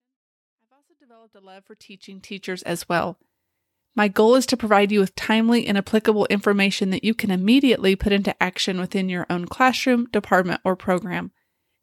I've also developed a love for teaching teachers as well. My goal is to provide you with timely and applicable information that you can immediately put into action within your own classroom, department, or program.